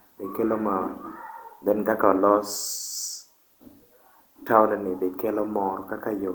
be kelo mor. Then kaka ols taon ni be kelo mor. Kaka yo